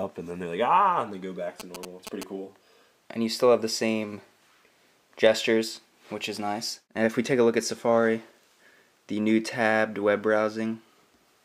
up, and then they're like ah, and they go back to normal. It's pretty cool. And you still have the same gestures, which is nice. And if we take a look at Safari, the new tabbed web browsing.